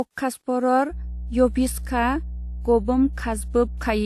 पखासपरर यभिसखा गबोमखाजबोबखायि।